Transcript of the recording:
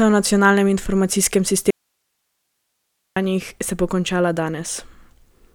o nacionalnem informacijskem sistemu Petrčanih se bo končala danes.